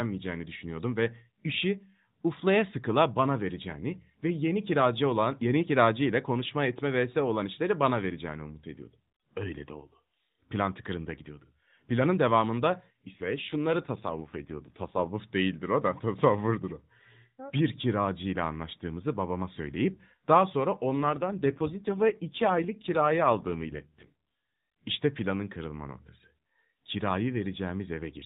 ilgilenmeyeceğini düşünüyordum ve işi uflaya sıkıla bana vereceğini ve yeni kiracı olan yeni kiracı ile konuşma etme vs olan işleri bana vereceğini umut ediyordu. Öyle de oldu. Plan tıkırında gidiyordu. Planın devamında ise şunları tasavvuf ediyordum. Tasavvuf değildir o da tasavvurdur o. Bir kiracı ile anlaştığımızı babama söyleyip daha sonra onlardan depozito ve iki aylık kirayı aldığımı ilettim. İşte planın kırılma noktası. Kirayı vereceğimiz eve girdim.